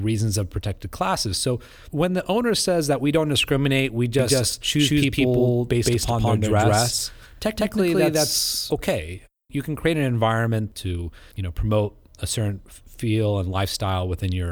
reasons of protected classes. So when the owner says that we don't discriminate, we just choose people based upon their dress, technically that's okay. You can create an environment to, you know, promote a certain feel and lifestyle within your